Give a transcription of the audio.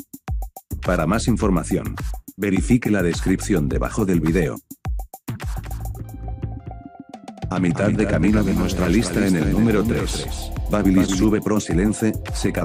Para más información, verifique la descripción debajo del video. A mitad de camino de nuestra lista en el número 3. Babyliss Sube Pro Silence, secador